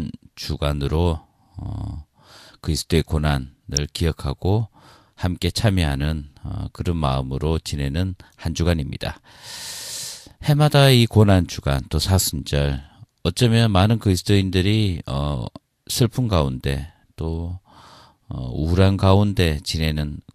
주간으로 어, 그리스도의 고난을 기억하고 함께 참여하는 어, 그런 마음으로 지내는 한 주간입니다. 해마다 이 고난 주간 또 사순절 어쩌면 많은 그리스도인들이 어, 슬픔 가운데 또 어, 우울한 가운데 지내는